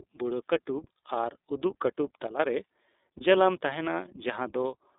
ᱵᱩᱲᱟᱹ ᱠᱟᱹᱴᱩᱵ ᱟᱨ ᱩᱫᱩᱜ ᱠᱟᱹᱴᱩᱵ ᱛᱟᱞᱟᱨᱮ ᱡᱟᱞᱟᱢ ᱛᱟᱦᱮᱱᱟ, ᱡᱟᱦᱟᱸ ᱫᱚ